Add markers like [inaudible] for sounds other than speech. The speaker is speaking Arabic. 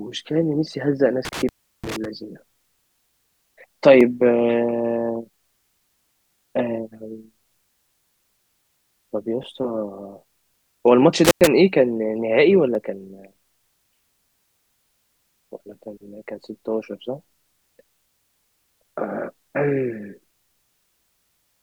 المشكله ان ميسي هزق ناس اللذينه طيب آه... آه... طب يا اسطى هو الماتش ده كان ايه كان نهائي ولا كان ولا كان كان 16 صح آه، [clears throat]